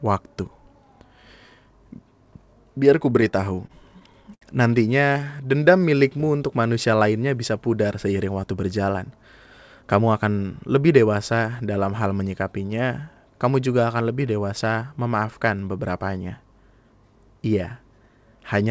waktu biar ku beritahu Nantinya, dendam milikmu untuk manusia lainnya bisa pudar seiring waktu berjalan. Kamu akan lebih dewasa dalam hal menyikapinya. Kamu juga akan lebih dewasa memaafkan beberapanya. Iya, hanya